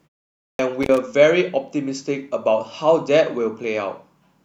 and we're very optimistic about how that will play out